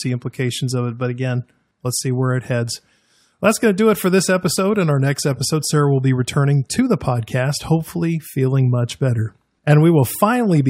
implications of it, but again, let's see where it heads. Well, that's going to do it for this episode. And our next episode, Sarah will be returning to the podcast, hopefully feeling much better. And we will finally be